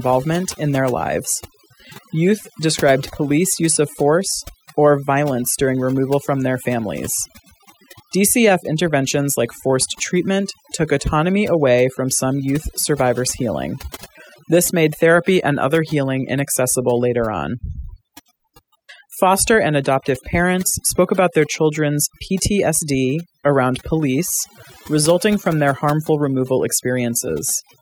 involvement in their lives. Youth described police use of force or violence during removal from their families. DCF interventions like forced treatment took autonomy away from some youth survivors' healing. This made therapy and other healing inaccessible later on. Foster and adoptive parents spoke about their children's PTSD around police, resulting from their harmful removal experiences.